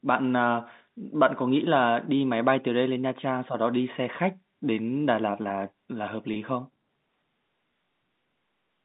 Bạn à, bạn có nghĩ là đi máy bay từ đây lên Nha Trang sau đó đi xe khách đến Đà Lạt là là hợp lý không?